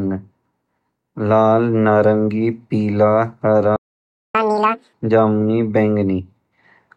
हुएंडन लाल नारंगी पीला हरा नीला जमुनी बंगानी,